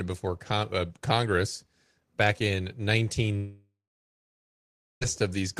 before con- uh, Congress back in 1963 list of these